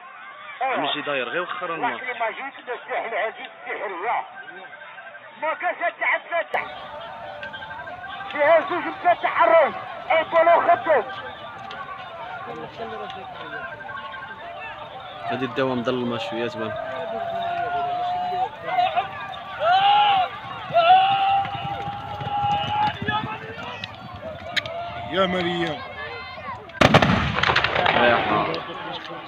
آه. ماشي داير غير وخر الناس ما جيت للساحل العجيب السحريه ما كاسات تاع الفتح فيها زوج مفتح الرز ايطولو خدم هذه الدواء مظلمه شويه تبان يا مريم